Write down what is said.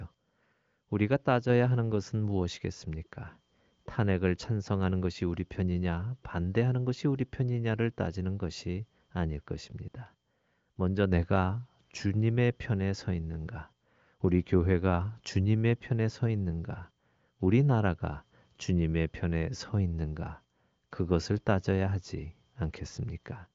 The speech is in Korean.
우리가 따져야 하는 것은 무엇이겠습니까? 탄핵을 찬성하는 것이 우리 편이냐, 반대하는 것이 우리 편이냐를 따지는 것이 아닐 것입니다. 먼저 내가 주님의 편에 서 있는가, 우리 교회가 주님의 편에 서 있는가, 우리나라가 주님의 편에 서 있는가, 그것을 따져야 하지 않겠습니까?